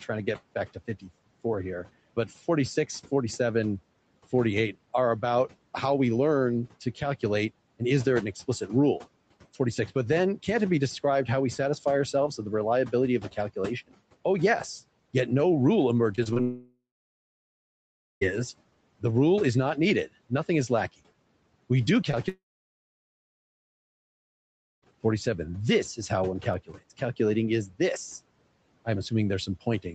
trying to get back to 50 four here, but 46, 47, 48 are about how we learn to calculate and is there an explicit rule? 46. But then can't it be described how we satisfy ourselves of the reliability of a calculation? Oh, yes. Yet no rule emerges when is the rule is not needed. Nothing is lacking. We do calculate 47. This is how one calculates. Calculating is this. I'm assuming there's some pointing